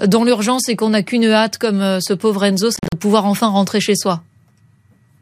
dans l'urgence et qu'on n'a qu'une hâte comme euh, ce pauvre Enzo, c'est de pouvoir enfin rentrer chez soi.